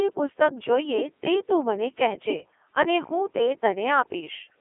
જે પુસ્તક જોઈએ તે તું મને કહેજે અને હું તે તને આપીશ.